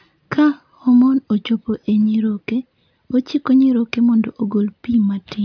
Ka hormone ochopo e nyiroke, ochiko nyiroke mondo ogol pi matin.